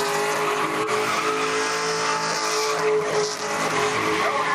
rat one